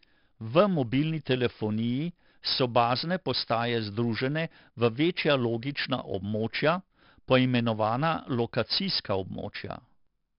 V mobilni telefoniji so bazne postaje združene v večja logična območja, poimenovana lokacijska območja.